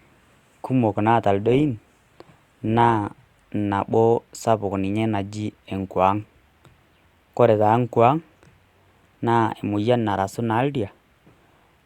kumok naata ildein, naa nabo sapuk ninye naji enkwaang'. Kore taa nkwaang' naa emoyian narasu naa oldia,